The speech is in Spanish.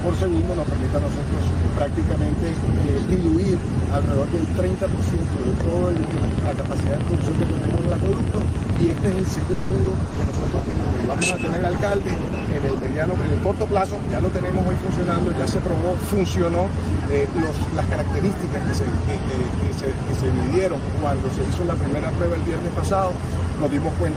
por segundo nos permite a nosotros prácticamente eh, diluir alrededor del 30% de toda la capacidad de producción que tenemos en el acueducto y este es el segundo que nosotros tenemos y vamos a tener alcalde en el mediano, en el corto plazo, ya lo tenemos hoy funcionando, ya se probó, funcionó eh, las características que se, que, midieron cuando se hizo la primera prueba el viernes pasado, nos dimos cuenta